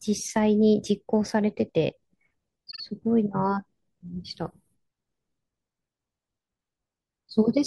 実際に実行されてて、すごいなって思いました。そうで